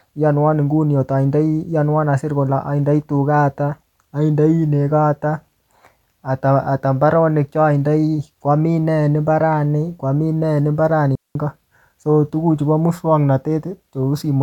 Yanwan nguni kot atindoi, iyanwan asir kole atindoi tuga ata, atindoi nego ata ata mbaronik che atindoi, kwamin nee en mbarat ni, kwamin nee nin ingo. So tuguk chu moswaknatet cheu simoit